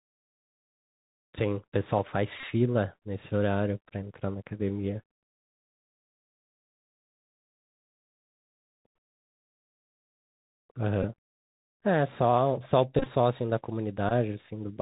Sim, o pessoal faz fila nesse horário para entrar na academia. Aham. É, só só o pessoal assim da comunidade, assim do